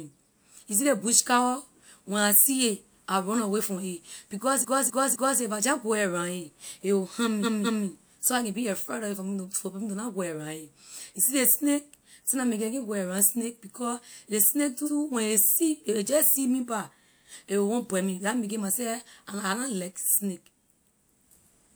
me you see ley bush cow when I see it I runaway from it because if I just go around it a will harm me so I can be afraid lor it fo me to for me to na go around it you see ley snake thing la make it I can’t go around snake because ley snake too when a see a a jeh see pah a will want bite me la a make it myself I i na like snake.